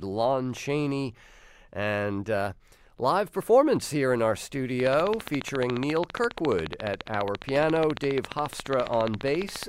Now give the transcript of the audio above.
Lon Chaney, and uh, live performance here in our studio featuring Neal Kirkwood at our piano, Dave Hofstra on bass,